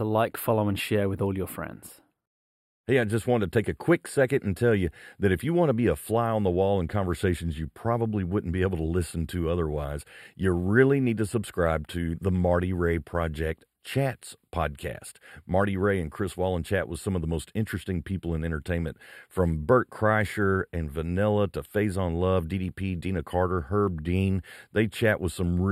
like, follow, and share with all your friends. Hey, I just wanted to take a quick second and tell you that if you want to be a fly on the wall in conversations you probably wouldn't be able to listen to otherwise, you really need to subscribe to the Marty Ray Project Chats podcast. Marty Ray and Chris Wallen chat with some of the most interesting people in entertainment, from Bert Kreischer and Vanilla to Faizon Love, DDP, Deana Carter, Herb Dean. They chat with some